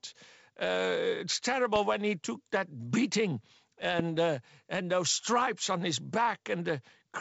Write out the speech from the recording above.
Uh, it's terrible when he took that beating and uh, and those stripes on his back and the